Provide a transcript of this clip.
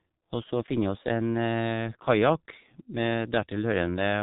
Og så finne oss en kajak med dertil hørende